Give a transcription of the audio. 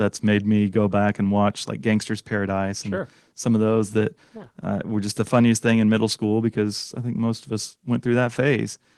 that's made me go back and watch like gangsters paradise and sure. some of those that yeah. uh, were just the funniest thing in middle school because i think most of us went through that phase